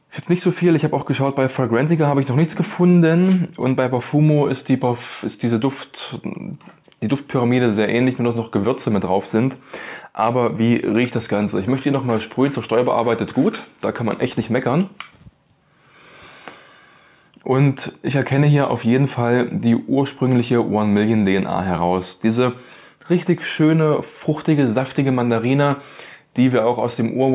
Ist jetzt nicht so viel. Ich habe auch geschaut, bei Fragrantica habe ich noch nichts gefunden. Und bei Parfumo ist, die, ist diese Duft, die Duftpyramide sehr ähnlich, nur dass noch Gewürze mit drauf sind. Aber wie riecht das Ganze? Ich möchte hier nochmal sprühen. Zur Steuer bearbeitet gut. Da kann man echt nicht meckern. Und ich erkenne hier auf jeden Fall die ursprüngliche One Million DNA heraus. Diese richtig schöne, fruchtige, saftige Mandarine die wir auch aus dem Ohr